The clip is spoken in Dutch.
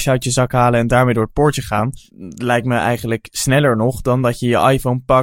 uit je zak halen en daarmee door het poortje gaan... lijkt me eigenlijk sneller nog dan dat je je iPhone